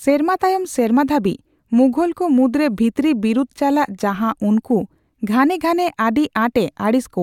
ᱥᱮᱨᱢᱟ ᱛᱟᱭᱚᱢ ᱥᱮᱨᱢᱟ ᱫᱷᱟᱹᱵᱤᱡ, ᱢᱩᱜᱷᱚᱞ ᱠᱚ ᱢᱩᱫᱨᱮ ᱵᱷᱤᱛᱨᱤ ᱵᱤᱨᱩᱫᱷ ᱪᱟᱞᱟᱜ ᱡᱟᱦᱟᱸ ᱩᱱᱠᱩ ᱜᱷᱟᱱᱮ ᱜᱷᱟᱱᱮ ᱟᱹᱰᱤ ᱟᱸᱴᱮ ᱟᱹᱲᱤᱥ